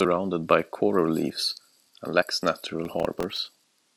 surrounded by coral reefs, and lacks natural harbours.